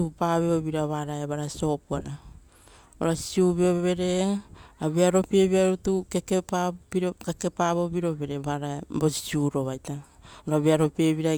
sisiupa vioveira varaia, ra vearopievira kekeuviro vio, ora vearo